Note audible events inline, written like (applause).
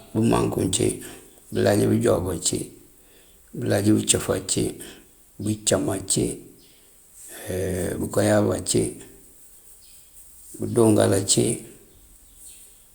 bëmankuŋ cí, bëlaj bëjoob ací, bëlaj mëncëf ací, bëcám ací, (hesitation) bëgooyab ací, bëdúngal ací,